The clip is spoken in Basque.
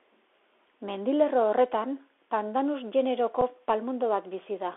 Mendilerro horretan, Pandanus generoko palmondo bat bizi da.